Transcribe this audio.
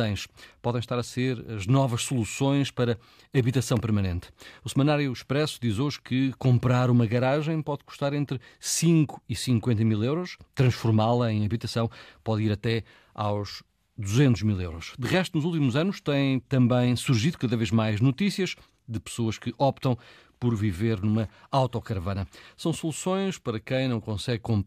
podem estar a ser as novas soluções para habitação permanente. O Semanário Expresso diz hoje que comprar uma garagem pode custar entre 5 e 50 mil euros, transformá-la em habitação pode ir até aos 200 mil euros. De resto, nos últimos anos têm também surgido cada vez mais notícias de pessoas que optam por viver numa autocaravana. São soluções para quem não consegue comprar